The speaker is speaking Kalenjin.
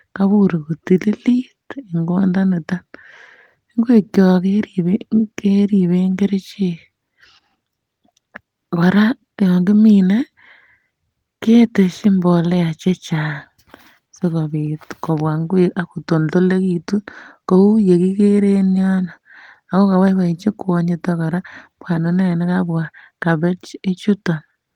kabur kotililit ikwondoniton ikwekyo keriben kerichek koraa yankimine keteshi mbolea chechaang si kobit kobwa ikwek a kotililekitun, akotoldokitun kou yekikere en yono ago kababaechi kwonyitet baninwek chekabwa cabbage ichuton.